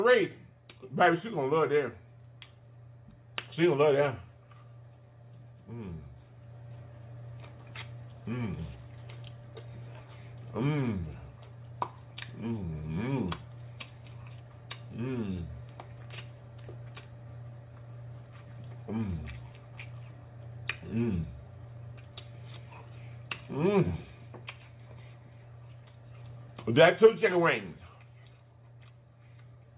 Cherice. Baby, she gonna love that. She gonna love that. Mmm. Mmm. Mmm. Mmm. Mmm. Mmm. Mmm. Mmm. Mmm. That two chicken wings.